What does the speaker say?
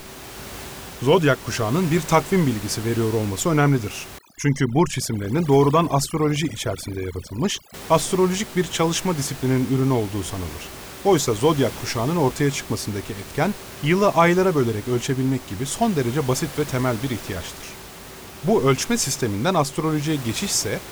Zodyak kuşağının bir takvim bilgisi veriyor olması önemlidir. Çünkü burç isimlerinin doğrudan astroloji içerisinde yaratılmış, astrolojik bir çalışma disiplinin ürünü olduğu sanılır. Oysa zodyak kuşağının ortaya çıkmasındaki etken, yılı aylara bölerek ölçebilmek gibi son derece basit ve temel bir ihtiyaçtır. Bu ölçme sisteminden astrolojiye geçişse,